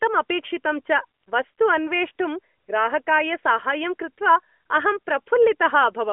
अपेक्षितं च वस्तु अन्वेष्टुं ग्राहकाय साहाय्यं कृत्वा अहं प्रफुल्लितः अभवम्।